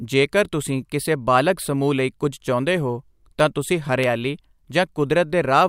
ਜੇਕਰ ਤੁਸੀਂ ਕਿਸੇ ਬਾਲਗ ਸਮੂਹ ਲਈ ਕੁਝ ਚਾਹੁੰਦੇ ਹੋ, ਤਾਂ ਤੁਸੀਂ ਹਰਿਆਲੀ ਜਾਂ ਕੁਦਰਤ ਦੇ ਰਾਹ